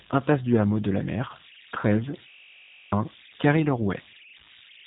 impasse du Hameau de la Mer, treize, vingt, Carry-le-Rouet